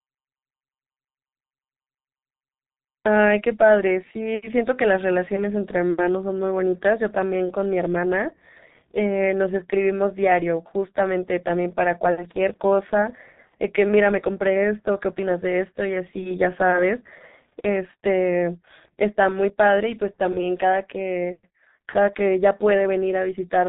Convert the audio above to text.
Ay, qué padre. Sí, siento que las relaciones entre hermanos son muy bonitas. Yo también con mi hermana eh, nos escribimos diario, justamente también para cualquier cosa, de que mira, me compré esto, ¿qué opinas de esto? Y así, ya sabes, este está muy padre y pues también cada que cada que ya puede venir a visitarme,